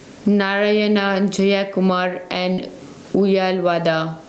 Narayana Jayakumar and Uyyalawada